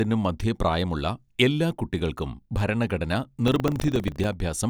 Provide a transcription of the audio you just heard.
മധ്യേപ്രായമുള്ള എല്ലാ കുട്ടികൾക്കും ഭരണഘടന നിർബന്ധിത വിദ്യാഭ്യാസം